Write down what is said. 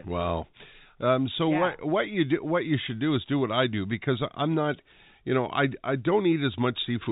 Wow. Um, so yeah. what what you do, what you should do is do what I do because I'm not, you know, I I don't eat as much seafood